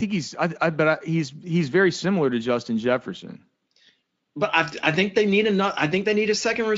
think he's I, I but I, he's he's very similar to Justin Jefferson. But I I think they need another. I think they need a second